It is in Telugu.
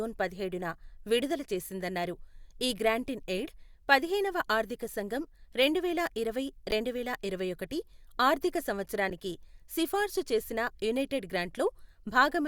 జూన్ పదిహేడున విడుదల చేసిందన్నారు ఈ గ్రాంట్ ఇన్ ఎయిడ్ పదిహేనవ ఆర్ధిక సంఘం రెండు వేల ఇరవై రెండు వేల ఇరవైఒకటి ఆర్ధిక సంవత్సరానికి సిఫార్సు చేసిన యునైటెడ్ గ్రాంటులో భాగమని